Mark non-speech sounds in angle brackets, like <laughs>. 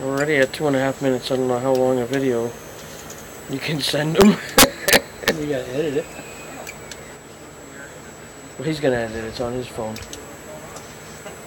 already at two and a half minutes. I don't know how long a video you can send him. we <laughs> gotta edit it. Well, he's gonna edit it. It's on his phone.